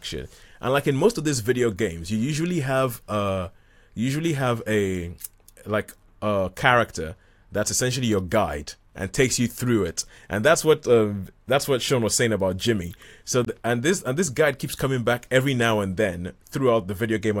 action. And like in most of these video games, you usually have uh usually have a like a character that's essentially your guide and takes you through it. And that's what uh, that's what Sean was saying about Jimmy. So th- and this and this guide keeps coming back every now and then throughout the video game